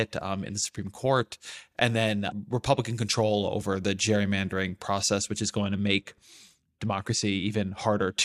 um, in the Supreme Court and then Republican control over the gerrymandering process, which is going to make democracy even harder to